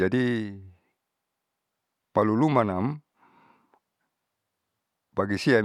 Jadi palulumanam pagi siane